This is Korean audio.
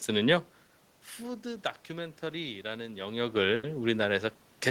게스트는요. 푸드 다큐멘터리라는 영역을 우리나라에서